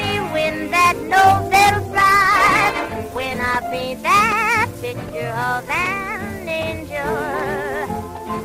me win that Nobel Prize when I paint that picture of that.